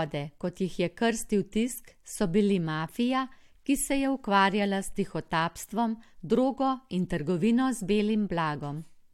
vode, kot jih je krstil tisk, so bili mafija, ki se je ukvarjala s tihotapstvom, drogo in trgovino z belim blagom.